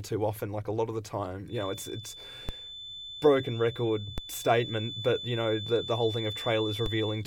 too often like a lot of the time you know it's it's broken record statement but you know the the whole thing of trailers revealing